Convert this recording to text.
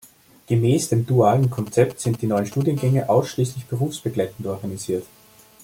Gemäß dem dualen Konzept sind die neuen Studiengänge ausschließlich berufsbegleitend organisiert.